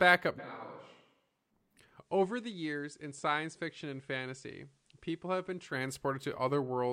backup knowledge. Over the years, in science fiction and fantasy, people have been transported to other worlds